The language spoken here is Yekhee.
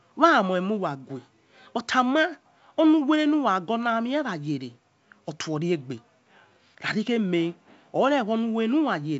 wan moi amuwaete luwa ghiafe luwa yele otuelegbe khani kheme oire ohuwele liwa yele